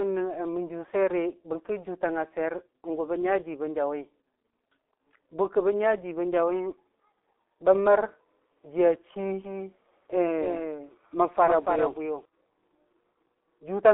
mən nə-mən juu, swiyeri, bərkə juutang a swiyer n'gur bənnya jii bən jaʊwi, buk kə bən nya jiiwʊ bən jaʊwiyəng, bən mər jiiya chii jiiya chii mən fara bwiyʊwi, juutanga